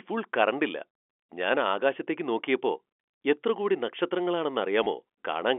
full കറന്റില്ല, ഞാൻ ആകാശത്തേക്ക് നോക്കിയപ്പോ, എത്ര കോടി നക്ഷത്രങ്ങളാണെന്നറിയാമോ കാണാൻ